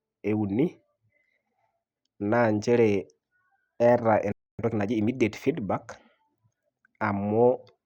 euni naa nchere eeta entoki naji immediate feedback amu